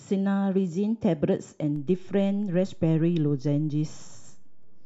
Cinnarizine Tablets and Difflam Raspberry Lozenges